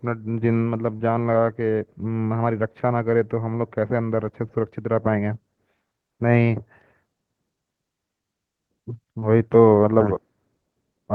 अपना जिन मतलब जान लगा के हम्म, हमारी रक्षा ना करे तो हम लोग कैसे अंदर अच्छे से सुरक्षित रह पाएंगे नहीं वही तो मतलब